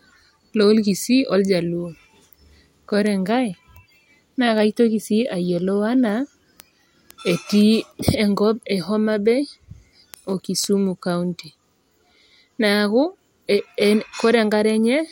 loo ilkisii oljaluo . Ore enkai naa kaitoko naa ayiolo anaa etii enko e Homabay o kisuma county neaku Kore enkare enye